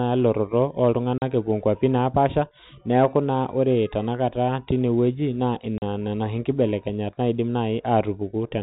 neeku nena inkibelekenyat nadol nanuajo kepuku tena